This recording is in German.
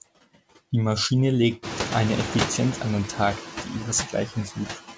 Die Maschine legt eine Effizienz an den Tag, die ihresgleichen sucht.